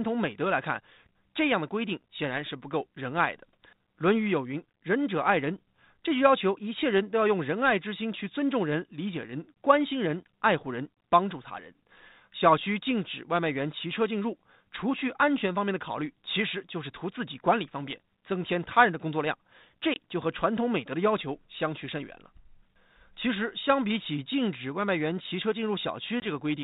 统美德来看，这样的规定显然是不够仁爱的。《论语》有云：“仁者爱人”，这就要求一切人都要用仁爱之心去尊重人、理解人、关心人、爱护人、帮助他人。小区禁止外卖员骑车进入，除去安全方面的考虑，其实就是图自己管理方便。增添他人的工作量，这就和传统美德的要求相去甚远了。其实，相比起禁止外卖员骑车进入小区个规定，